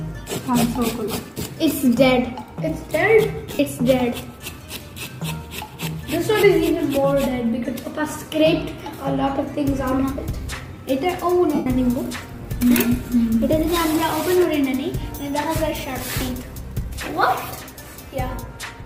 It's dead. It's dead? It's dead. This one is even more dead because Papa scraped a lot of things out of it. It oh no, anymore. এটা যদি আমরা open করে না নিই দেখা যায় sharp teeth What? Yeah.